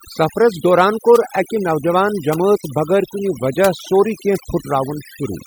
سَفرَس دوران کوٚر أکہ، نوجوان جمٲژ بغٲر کُنہِ وجہ سورُیہ کہنٛہہ پھٹراوُن شروٗع۔